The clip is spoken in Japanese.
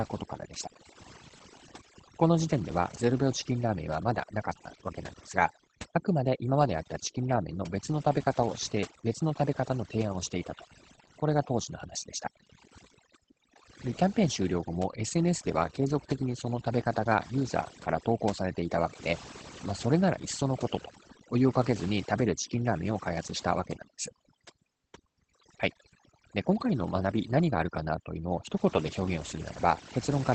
たことからでした。この時点では0秒チキンラーメンはまだなかったわけなんですが、あくまで今まであったチキンラーメンの別の食べ方をして、別の食べ方の提案をしていたと。これが当時の話でした。で、キャンペーン終了後も SNS では継続的にその食べ方がユーザーから投稿されていたわけで、まあ、それならいっそのことと、お湯をかけずに食べるチキンラーメンを開発したわけなんです。はい。で、今回の学び何があるかなというのを一言で表現をするならば、結論か